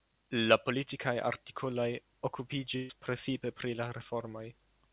La politikaj artikoloj okupiĝis precipe pri la reformoj.